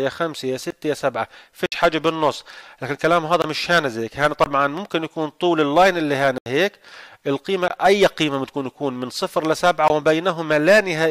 يا خمسة يا ستة يا سبعة فيش حاجة بالنص لكن الكلام هذا مش هانا زيك هانا طبعا ممكن يكون طول اللاين اللي هانا هيك القيمة اي قيمة بتكون يكون من صفر لسبعة وبينهما لا نهائي